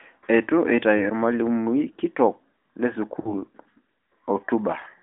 Eitu itau ormalimui kitok le sukuul otuba